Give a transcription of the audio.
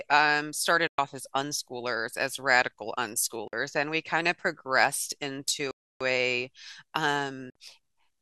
um, started off as unschoolers, as radical unschoolers, and we kind of progressed into a um,